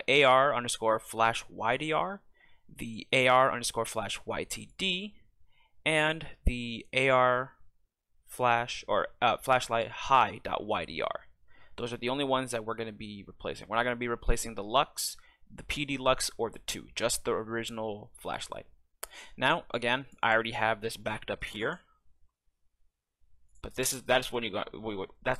AR underscore flash YDR, the AR underscore flash YTD, and the AR flash or uh, flashlight high dot YDR. Those are the only ones that we're going to be replacing. We're not going to be replacing the Lux, the PD Lux, or the 2, just the original flashlight. Now, again, I already have this backed up here. But this is that's what you got that's